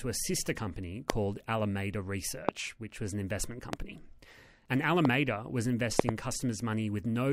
a sister company called Alameda Research, which was an investment company. And Alameda was investing customers' money with no